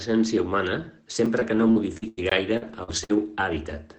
presència humana, sempre que no modifiqui gaire el seu hàbitat.